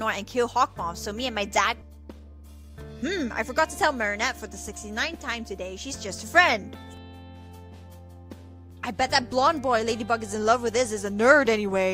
Noir and kill Hawkmoth so me and my dad Hmm, I forgot to tell Marinette for the 69th time today, she's just a friend. I bet that blonde boy Ladybug is in love with is is a nerd anyway.